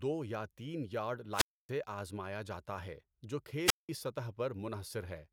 دو یا تین یارڈ سے آزمایا جاتا ہے جو کھیل کی سطح پر منحصر ہے۔